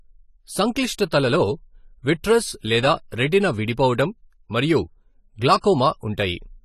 సంక్లిష్టతలలో vitreous లేదా retina విడిపోవడం, మరియు గ్లాకోమా ఉంటాయి.